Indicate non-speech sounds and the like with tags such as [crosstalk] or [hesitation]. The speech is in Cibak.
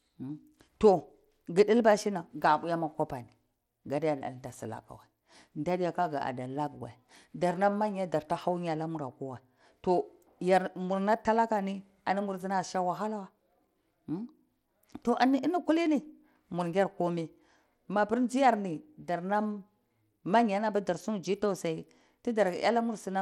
to kudilba shina ka uwoma kwapani kadeta dolta silakawa nam manya tarti hawkyanamurwa kwaya to murnam talaka ani murasa wahalawa [hesitation] to ani kulini murkar komi mabir tsiyarni manya darsi tsi tausayi alamur